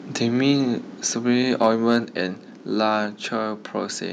Dermale Ointment and La Porsay